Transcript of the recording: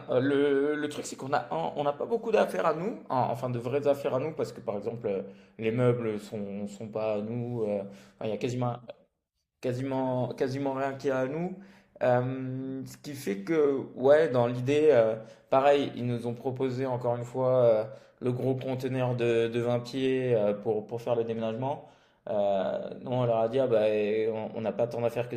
euh, le, le truc, c'est qu'on a, un- on n'a pas beaucoup d'affaires à nous, en- enfin de vraies affaires à nous, parce que par exemple, euh, les meubles sont, sont pas à nous, euh, enfin, il y a quasiment, quasiment, quasiment rien qui est à nous. Euh, ce qui fait que, ouais, dans l'idée, euh, pareil, ils nous ont proposé encore une fois euh, le gros conteneur de, de 20 pieds euh, pour, pour faire le déménagement. Euh, nous, on leur a dit, ah, bah, eh, on on n'a pas tant d'affaires que